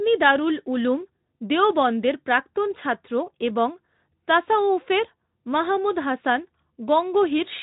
দারুল উলূম দেওবন্দের প্রাক্তন ছাত্র এবং তাসাউউফের মাহমুদ হাসান গঙ্গোহীর